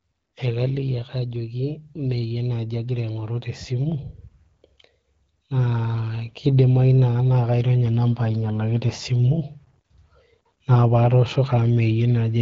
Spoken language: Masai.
Ekaliki ake ajoki meeyie naaji agira aing'oru tesimu naa kidimayu naa kaironya namba ainyialaki te simu naa paatoshoko amu mee yie naaji